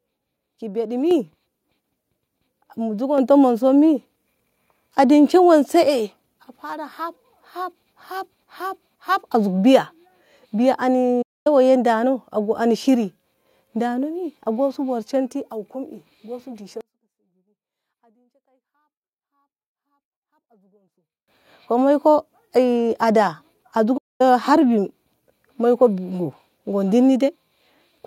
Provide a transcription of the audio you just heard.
ki beɗi mi mu zugonto mosom mi adinshe wonse e a fara haf haf haf haf a zuk biya- biya anin woi dano anin shiri dano me a go su worshenti aukum mi go su dishensu ki zuni adinshe kai haf- haf- haf- haf a zugonsu ko moiko ada a zuk ishe harbi moiko buno ngo dinni dai